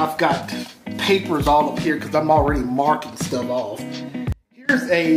I've got papers all up here because I'm already marking stuff off. Here's a